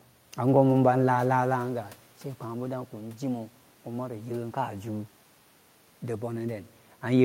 ba lalaranga sai páá buda kunjimo kumaroge kaju debóó nen den anyede